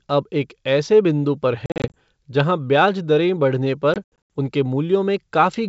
अब एक ऐसे बिंदु पर हैं जहाँ ब्याज दरें बढ़ने पर उनके मूल्यों में काफी